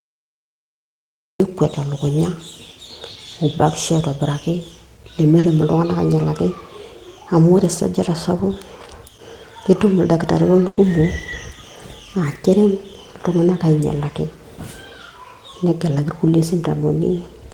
lemekwet elukunya obakisho aitobiraki lemerem iltung'anak ainyialaki amu ore esajata sapuk itum ildakitarini kumok naa kerem iltung'anak ainyialaki negilaki irkulie sindanoni